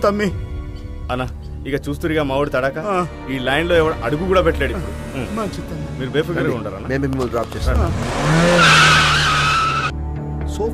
తమ్మి అలా ఇక చూస్తురిగా మావిడి తడక ఈ లైన్ లో ఎవరు అడుగు కూడా పెట్టలేడు మీరు బేఫికర్గా ఉండరా మేము మిమ్మల్ని డ్రాప్ చేస్తాను సోఫీ